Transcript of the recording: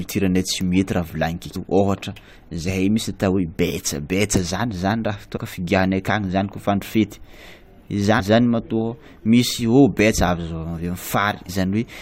Culture anay tsimihety raha volaniky ôhatra zahay misy atao hoe betsa, betsa zany zany raha fi- toaka figiàhanay akagny zany kaofa andro fety, izany zany matôa misy io betsa avy fary zany hoe